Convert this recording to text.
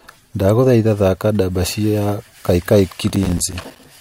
Ndagũthaitha thaaka ndabasie ya kakai kilinzi